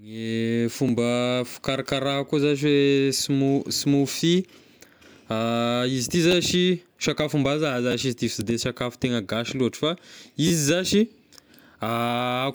Gne fomba fikaraka koa zashy hoe smo- smoothie, izy ity zashy sakafom-bazaha zashy izy ity fa sy de sakafo tena gasy loatra, fa izy zashy a